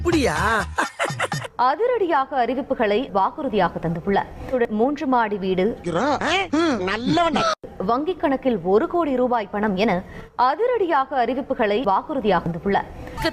அப்படியா அதிரடியாக அறிவிப்புகளை வாக்குறுதியாக தந்துள்ளார் மூன்று மாடி வீடு வங்கி கணக்கில் ஒரு கோடி ரூபாய் பணம் என அதிரடியாக அறிவிப்புகளை வாக்குறுதியாக தந்துள்ளார்